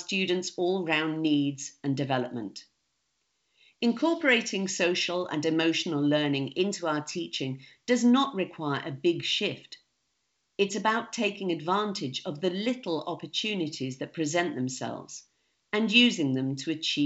students' all round needs and development. Incorporating social and emotional learning into our teaching does not require a big shift it's about taking advantage of the little opportunities that present themselves and using them to achieve